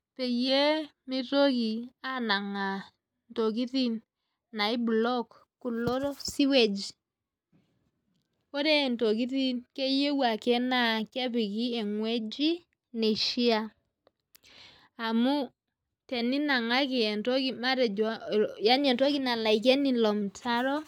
peyie mitoki anangaa intokitin nai block kulo sewage ore intokitin keyieu ake naa kepiki ewueji nishaa amu teninangaki etoki matejo entoki nalo aiken ilo mutaro